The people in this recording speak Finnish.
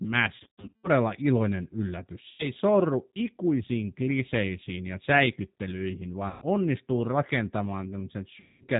Mass on todella iloinen yllätys. sorru ikuisiin kliseisiin ja säikyttelyihin, vaan onnistuu rakentamaan tämmöisen synkän